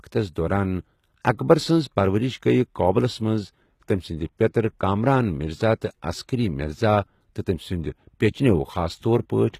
وقتس دوران، اکبر سنٛز پرورش گیۍ قابلس منٛز تٔمۍ سنٛد پٮ۪تر، کامران مرزا تہٕ عسکری مرزا، تہٕ تٔمۍ سنٛد پچنٮ۪و، خاص طور پٲٹھۍ